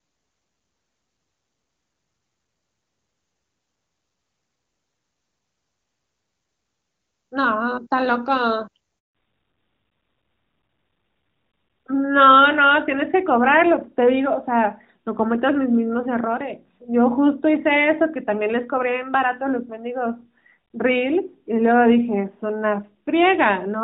No, está loco. No, no, tienes que cobrarlo, te digo, o sea, no cometas mis mismos errores. Yo justo hice eso, que también les cobré en barato los mendigos Reels, y luego dije, es una friega, ¿no?